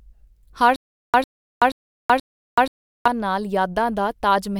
ਹਰ ਨਾਲ ਯਾਦਾਂ ਦਾ ਤਾਜ-ਮਹੱਲ